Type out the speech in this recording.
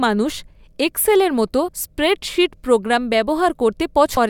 মানুষ এক্সেলের মতো স্প্রেডশীট প্রোগ্রাম ব্যবহার করতে পছন্দ